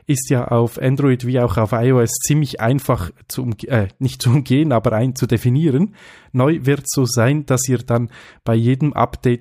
ist ja auf Android wie auch auf iOS ziemlich einfach zu äh, nicht zu umgehen, aber ein zu definieren. Neu wird so sein, dass ihr dann bei jedem Update